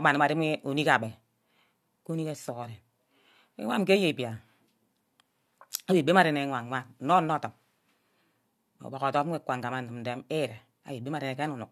abba guma arem unick abbe ke unike eh sughuren, iwan ge ije bia, abbe be mmah arene ke ewan nne odum odum, mme obuck odum nka guma ereare. agbe gbe mma rene ke enuck